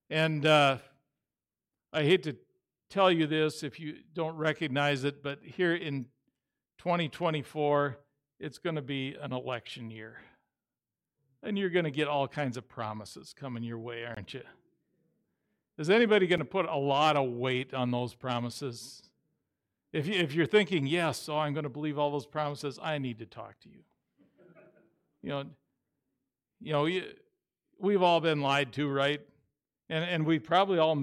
And uh, I hate to tell you this if you don't recognize it, but here in 2024, it's going to be an election year. And you're going to get all kinds of promises coming your way, aren't you? Is anybody going to put a lot of weight on those promises? If, you, if you're thinking, yes, so oh, I'm going to believe all those promises, I need to talk to you. You know, you know, we've all been lied to, right? And, and we probably all